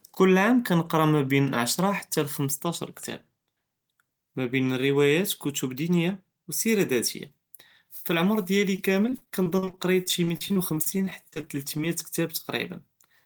כל עאם קנקרא מא בין עשרה חתא ל חמסטאש נכתאב, מא בין הרוויאת, כתב דינית ו הסירה الذاتיה, פאלעמר דיאלי כאמל קנזן קרית שי מיתין ו חמסטין חתא ל תלתמיאת כתאב תג'ريبا,